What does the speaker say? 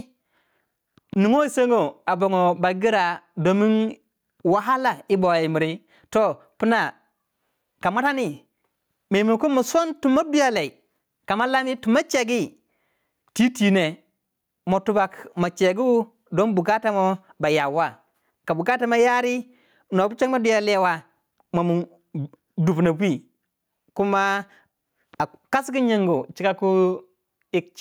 nungo sengo abongo bagra don yi bo miri. toh pna ka mwatani kaman ma son ti ma dwiya lei kama lani ti machegi twitwi ne ma chegu don wahala ba you wa ka noh bu chongo duya lei wai moh mun dupna pwi kama ka kasgu nyingu chika ku yi